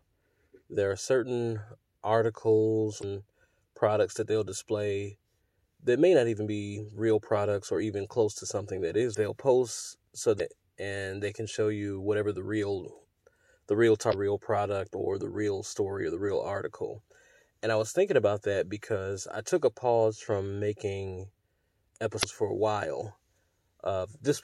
there are certain articles certain products that they'll display that may not even be real products or even close to something that is they'll post so it and they can show you whatever the real the real target real product or the real story or the real article and I was thinking about that because I took a pause from making episodes for a while of this